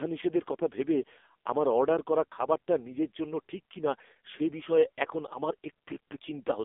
বাধানিষেধের কথা ভেবে আমার অর্ডার করা খাবারটা নিজের জন্য ঠিক কিনা সে বিষয়ে এখন আমার একটু একটু চিন্তা